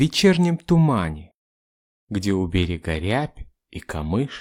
вечернем тумане, где у берега рябь и камыш.